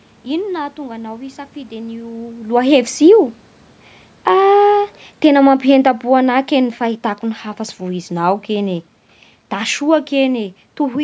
ino nahatonga anao nisafidy lohahevitsy io? Ha tena mampientam-po ana kegny ny fahitako ny hafatsy voizinao kene Da soa kene, tohieo